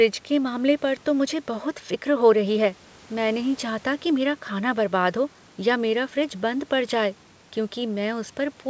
fridge के मामले पर तो मझे बहुत फ़िक्र हो रही है, मैं नहीं चाहता कि मेरा खाना बर्बाद हो या मेरा फ्रिज बंद पढ़ जाए, क्योंकि मैं उस पर